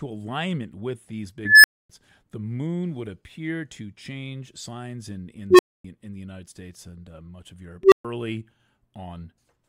alignment with these big The moon would appear to change signs in, in the in the United States and uh, much of Europe early on